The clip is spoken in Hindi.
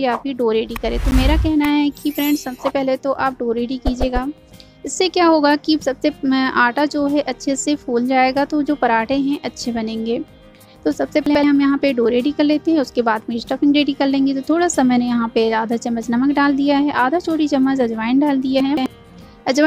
या फिर डो रेडी करें तो मेरा कहना है कि फ्रेंड्स सबसे पहले तो आप डो रेडी कीजिएगा इससे क्या होगा कि सबसे आटा जो है अच्छे से फूल जाएगा तो जो पराठे हैं अच्छे बनेंगे तो सबसे पहले हम यहाँ पे डो रेडी कर लेते हैं उसके बाद में स्टफिंग रेडी कर लेंगे तो थोड़ा सा मैंने यहाँ पे आधा चम्मच नमक डाल दिया है आधा छोटी चम्मच अजवाइन डाल दिया है अजवाइन